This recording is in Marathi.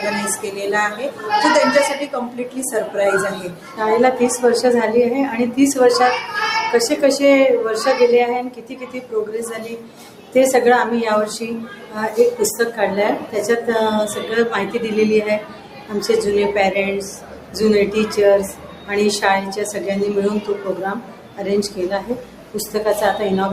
ऑर्गनाईज केलेला आहे जो त्यांच्यासाठी कम्प्लिटली सरप्राईज आहे शाळेला तीस वर्ष झाली आहे आणि तीस वर्षात कसे कसे वर्ष गेले आहे आणि किती किती प्रोग्रेस झाली ते सगळं आम्ही यावर्षी एक पुस्तक काढलं आहे त्याच्यात सगळं माहिती दिलेली आहे आमचे जुने पॅरेंट्स जुने टीचर्स आणि शाळेच्या सगळ्यांनी मिळून तो प्रोग्राम अरेंज केला आहे पुस्तकाचं आता